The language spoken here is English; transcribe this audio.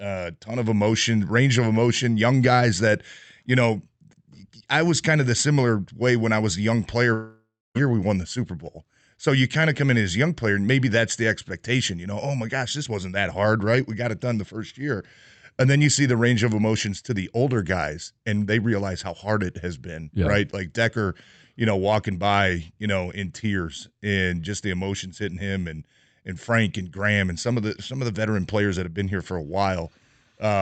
uh, ton of emotion, range of emotion, young guys that, you know, I was kind of the similar way when I was a young player. year, we won the Super Bowl. So you kind of come in as a young player, and maybe that's the expectation, you know, oh my gosh, this wasn't that hard, right? We got it done the first year. And then you see the range of emotions to the older guys, and they realize how hard it has been, yeah. right? Like Decker, you know, walking by, you know, in tears, and just the emotions hitting him, and and Frank and Graham, and some of the some of the veteran players that have been here for a while.